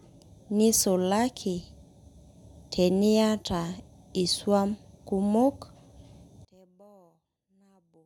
nisulaki teniata isuam kumok teboo nabo